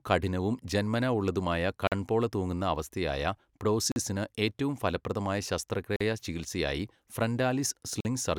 കഠിനവും ജന്മനാ ഉള്ളതുമായ കൺപോള തൂങ്ങുന്ന അവസ്ഥയായ പ്ടോസിസിന് ഏറ്റവും ഫലപ്രദമായ ശസ്ത്രക്രിയാ ചികിത്സയായി 'ഫ്രന്റാലിസ് സ്ലിംഗ്